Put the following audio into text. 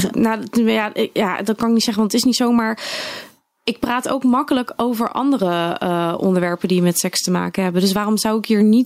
nou, ja, ja, dat kan ik niet zeggen, want het is niet zomaar ik praat ook makkelijk over andere eh, onderwerpen die met seks te maken hebben. Dus waarom zou ik hier niet.